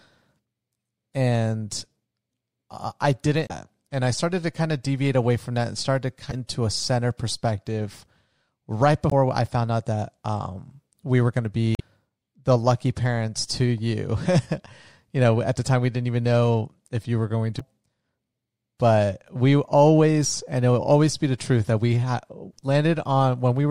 and uh, I didn't that. And I started to kind of deviate away from that and started to kind into a center perspective right before I found out that um, we were going to be the lucky parents to you. you know, at the time we didn't even know if you were going to But we always, and it will always be the truth that we ha- landed on when we were